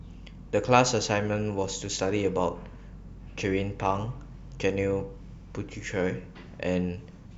The class assignment was to study about Jernnine Pang Janil Puthucheary and